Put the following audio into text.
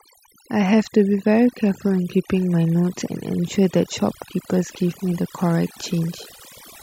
I have to be very careful in keeping my notes and ensure that shopkeepers give me the correct change